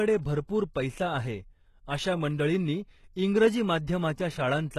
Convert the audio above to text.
भरपूर पैसा आहे, अशा मंडळींनी इंग्रजी माध्यमाच्या शाळांचा